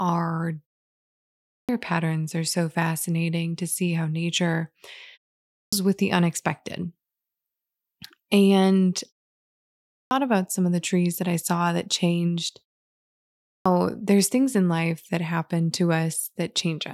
our patterns are so fascinating to see how nature with the unexpected. And thought about some of the trees that I saw that changed how there's things in life that happen to us that change